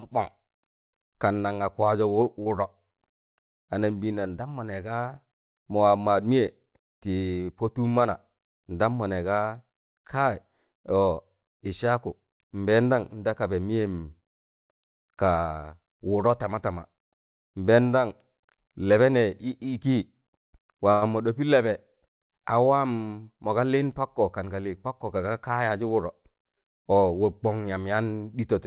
kọng kan nan ga kwazo wụd- wụdọ anambịịna ndam mọ nẹgaa mọwa maad mịyẹ tịị pọ tụụb mana ndam mọ nẹga kai ọọ Ịshakụ nbẹẹndan ndakaba mịyẹm kaa wụdọ tama tama nbẹẹndan lẹbẹ nẹẹ ị ịkịị waam mọ ɗọpị lẹbẹ awaam mọga lịịn pakko kan ka lịịn pakkọ kaga kaa yaajị wụdọ ọọ wọbkọn yam yaan ɗịtọ tị